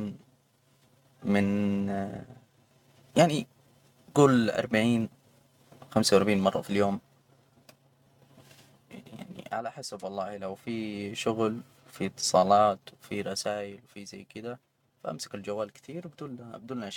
من يعني جول اربعين، خمسة واربعين مرة في اليوم. على حسب والله لو في شغل، في إتصالات، وفي رسايل وفي زي كده، فأمسك الجوال كثير، وبدول